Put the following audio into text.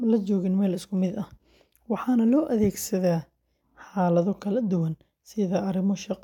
isku mid ah, waxaana loo adeegsadaa xaalado kala duwan sida arrimo shaqo,